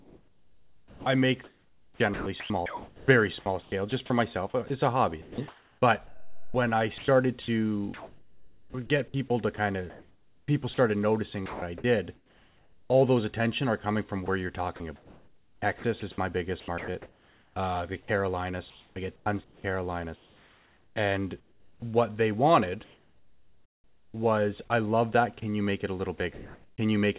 I make generally small, very small scale just for myself. Uh, it's a hobbyist. Mm-hmm. But when I started to get people to kind of, people started noticing what I did, all those attention are coming from where you're talking about. Texas is my biggest market. Uh, the Carolinas, I get tons to Carolinas, and what they wanted was, I love that. Can you make it a little bigger? Can you make